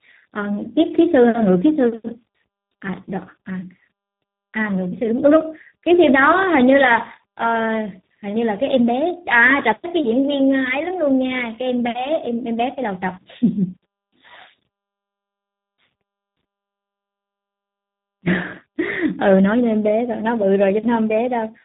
Ờ, tiết khí sư ngự khí sư à đó à, à ngự khí sư đúng đúng đúng cái phim đó hình như là ờ, hình như là cái em bé à Trà thích cái diễn viên ờ, ấy lắm luôn nha cái em bé em em bé cái đầu trọc ừ nói đến em bé rồi nó bự rồi chứ nó không bé đâu